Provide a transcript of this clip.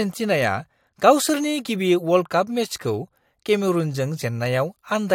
आर्जेन्टिनाया गावसोरनि गिबि world cup मेचखौ केमेरूनजों जेन्नायाव